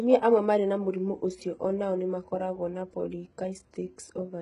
Atumia amwe marĩ na mũrimũ ũcio o nao nĩ makoragwo na polycystic ovary.